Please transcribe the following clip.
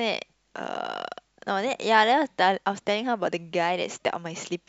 that uh no then ya then I was tell I was telling about the guy that step on my slipper